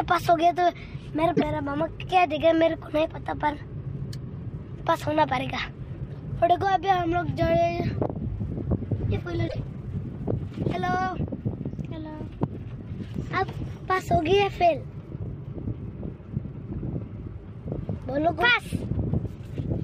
पास हो गया तो मेरे मेरा मामा क्या देगा मेरे को नहीं पता पर पास होना पड़ेगा और देखो अभी हम लोग जा रहे हैं ये फूल हेलो अब पास हो गई है फेल बोलो पास